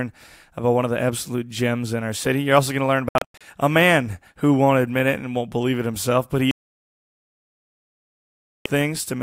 about one of the absolute gems in our city. You're also going to learn about a man who won't admit it and won't believe it himself, but he things to